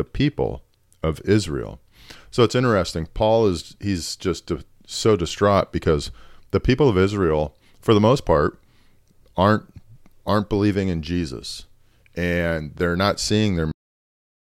people of Israel. So it's interesting. Paul is he's just so distraught because the people of Israel, for the most part, aren't aren't believing in Jesus and they're not seeing their